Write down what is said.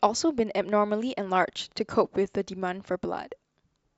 also been abnormally enlarged to cope with the demand for blood